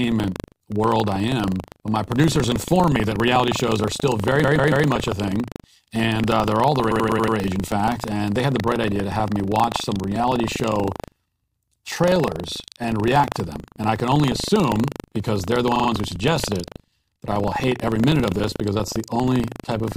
entertainment world I am. But my producers informed me that reality shows are still very much a thing, and uh, they're all the rage, in fact. And they had the bright idea to have me watch some reality show trailers and react to them. And I can only assume, because they're the ones who suggested it, that I will hate every minute of this because that's the only type of